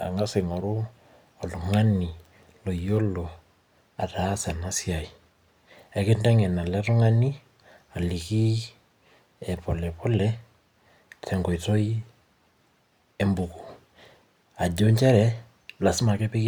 angasa ayilou oltungani ogiolo ataasa enasiai ekintengen ele tungani aliki polepole tenkoitoi ajobnjere lasima ake